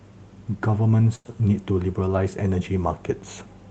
governments need to liberalise energy markets